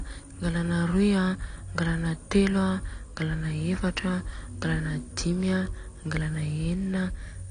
de angalana roy an, angalana telo an, angalana efatra an, angalana dimy an, angalana enina an,